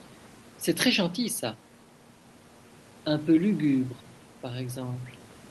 C’est très gentil ça !… un peu lugubre, par exemple…